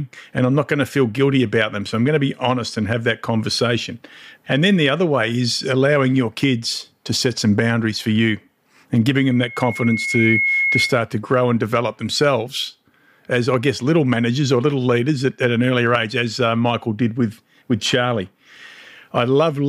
and I'm not going to feel guilty about them. So I'm going to be honest and have that conversation. And then the other way is allowing your kids to set some boundaries for you and giving them that confidence to, to start to grow and develop themselves as, I guess, little managers or little leaders at, at an earlier age, as uh, Michael did with, with Charlie. I love